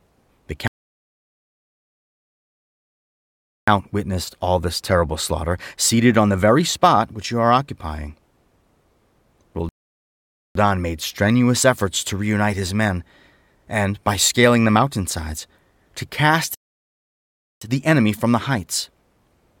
The Count witnessed all this terrible slaughter, seated on the very spot which you are occupying. Roldan made strenuous efforts to reunite his men, and by scaling the mountainsides, to cast the enemy from the heights.